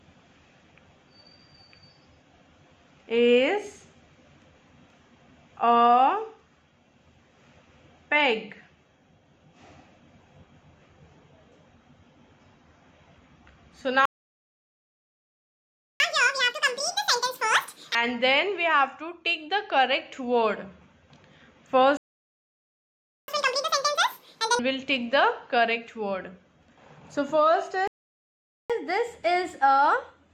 is a peg So now here we have to complete the sentence first and then we have to take the correct word. First we'll complete the sentences and then we'll take the correct word. So first is this is a